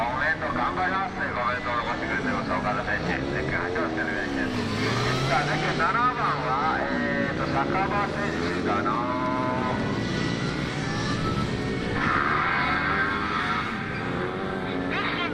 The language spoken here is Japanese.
めん頑張りますしくれてます岡田選手入ってますねさあ7番はえーと坂場選手かな